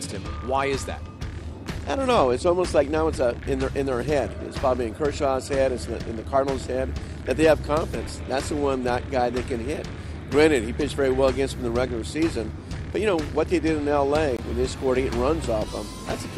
him. Why is that? I don't know. It's almost like now it's a, in their in their head. It's probably in Kershaw's head. It's in the, in the Cardinals' head that they have confidence. That's the one that guy that can hit. Granted, he pitched very well against them in the regular season, but you know what they did in L.A. when they scored eight runs off them. That's a